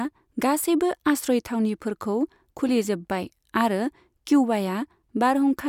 गासैबो आश्रय थावनिफोरखौ खुलिजोब्बाय आरो किउबाया बारहुंखानि